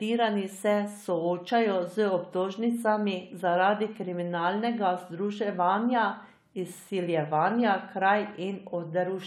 Aretirani se soočajo z obtožnicami zaradi kriminalnega združevanja, izsiljevanja, kraj in oderuštva.